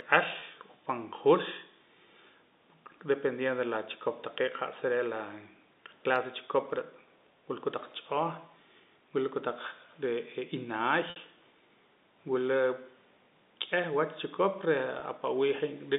pan jul dependiendo la chikop taqee' qa'saa re' la clase chikop re' wila kotaq ch'oh wila kotaq inaay wula k'eh wach chikop reh apa'wii' je' re'